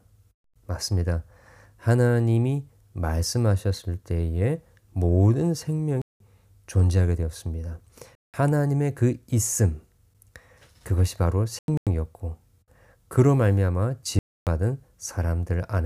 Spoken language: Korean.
맞습니다. 하나님이 말씀하셨을 때에 모든 생명이 존재하게 되었습니다. 하나님의 그 있음 그것이 바로 생명이었고 그로 말미암아 지음을 받은 사람들